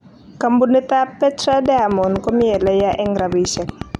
Kampunit tabPetra Diamond komi eleya eng rapishek.